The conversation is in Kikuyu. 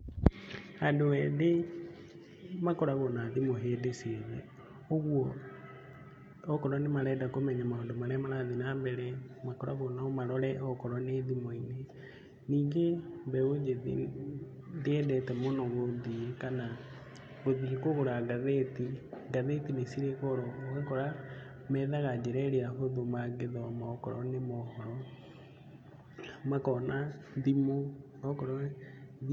Andũ ethĩ makoragwo na thimũ hĩndĩ ciothe, ũguo okorwo nĩmarenda kũmenya maũndũ marĩa marathiĩ na mbere makoragwo no marore okorwo nĩ thĩmũ-inĩ. Ningĩ mbeũ njĩthĩ ndĩendete mũno gũthiĩ kana gũthiĩ kũgũra ngathĩti. Ngathĩti nĩcirĩ goro, ũgakora methaga njĩra ĩrĩa hũthũ mangĩthoma okorwo nĩ mohoro, makona thimũ, onokorwo